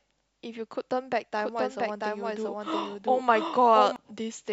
if you could turn back time what's the one thing you would do oh my god this thing